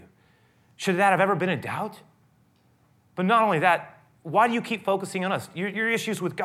Should that have ever been a doubt? But not only that, why do you keep focusing on us? Your, your issues with